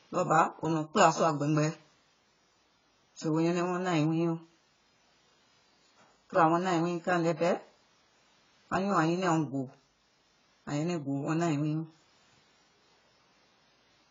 ɗɔɔ bà wò nɔ̀ɔ̀ŋ kpùlà sùà gbɛ̀mgbɛ̀ɛ, sèè wò nyɛnɛŋ wɔŋ nàìŋ wiiŋ nyɔŋ, kìlà wɔŋ nàìŋ wiiŋ kàìŋ nɛ pɛɛ, anyùùŋ nyinìàŋ wuŋ gòò, àŋ nyɛnɛŋ gòò wɔŋ nàìŋ wiiŋ nyɔŋ.